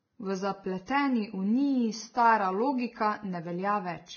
V zapleteni Uniji stara logika ne velja več.